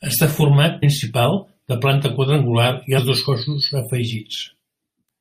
Està format principal de planta quadrangular i altres dos cossos afegits.